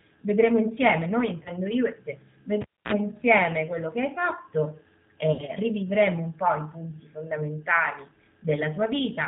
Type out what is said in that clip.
vedremo insieme, noi intendo io e te, vedremo insieme quello che hai fatto, eh, rivivremo un po' i punti fondamentali della tua vita,